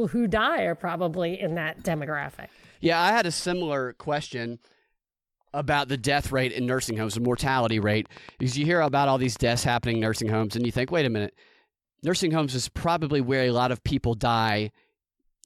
who die are probably in that demographic. Yeah, I had a similar question about the death rate in nursing homes, the mortality rate, because you hear about all these deaths happening in nursing homes and you think, wait a minute, nursing homes is probably where a lot of people die